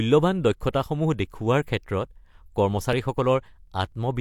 মূল্যৱান দক্ষতাসমূহ দেখুওৱাৰ ক্ষেত্ৰত কৰ্মচাৰীসকলৰ আত্মবিশ্বাস